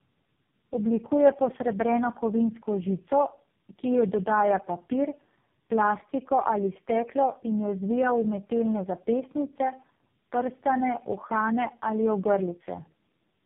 Oblikuje posrebreno kovinsko žico, ki ji dodaja papir, plastiko ali steklo in jo zvija v umetelne zapestnice, prstane, uhane ali ogrlice.